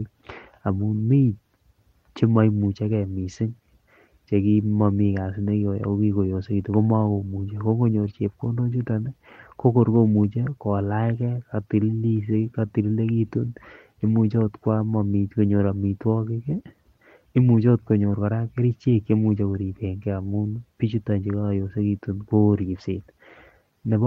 amun mi che maimuchikei mising che kimomi kazi ne kikayai ako kikoyosekitun ko makomuchi, ko ngonyor chepkondochuton ii, ko kor komuche kolachkei, katililekitun, imuche akot konyor amitwogik ii, imuchi akot konyor kora kerichek chemuche koribenkei amun pichuton che kakoyosekitun ko oo ripset, nebo